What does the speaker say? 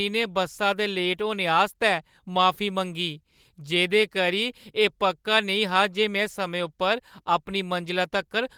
ने बस्सा दे लेट होने आस्तै माफी मंगी, जेह्दे करी एह् पक्का नेईं हा जे में समें उप्पर अपनी मंजला तक्कर